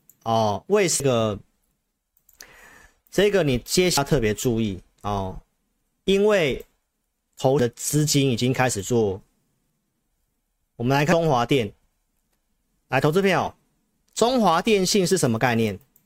哦？为什个这个你接下要特别注意哦？因为投的资金已经开始做我们来看中华电，来投资票，中华电信是什么概念？